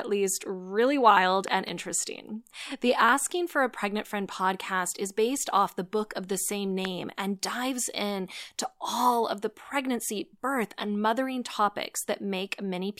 least really wild and interesting. The Asking for a Pregnant Friend podcast is based off the book of the same name and dives in to all of the pregnancy, birth, and mothering topics that make many